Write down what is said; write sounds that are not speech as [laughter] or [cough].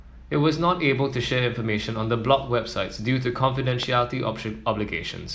it was not able to share information on the blocked websites due to [unintelligible] obligations